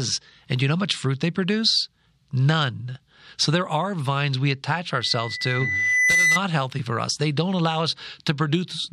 And you know how much fruit they produce? None. So there are vines we attach ourselves to mm-hmm. that are not healthy for us. They don't allow us to produce